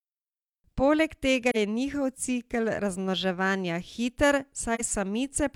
Poleg tega je njihov cikel razmnoževanja hiter, saj samice